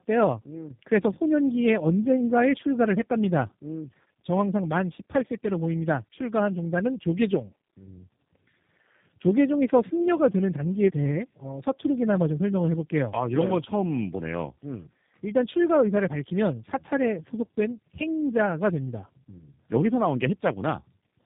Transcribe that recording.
갔대요. 음. 그래서 소년기에 언젠가에 출가를 했답니다. 음. 정황상 만 18세 때로 보입니다. 출가한 종단은 조계종. 음. 조계종에서 승려가 되는 단계에 대해 어, 서투르기나마좀 설명을 해볼게요. 아 이런 좋건 처음 보네요. 음. 일단 출가 의사를 밝히면 사찰에 소속된 행자가 됩니다. 음. 여기서 나온 게 해자구나.